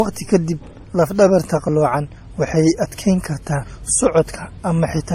Waqti ka dib laf dhabarta qaloocan waxay adkeyn kartaa socodka ama xitaa